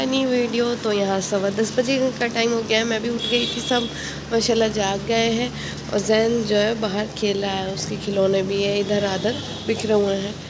new video तो यहाँ सवा दस बजे का टाइम हो गया है मैं भी उठ गई थी सब माशाल्लाह जाग गए हैं और जैन जो है बाहर खेल रहा है उसके खिलौने भी है इधर आधर बिखरे हुए हैं